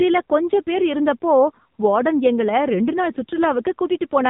கொஞ்சப் பேர் இருந்தப்போ, வார்டன் எங்கள ரெண்டு நாள் சுற்றுலாவுக்கு கூட்டிட்டுப்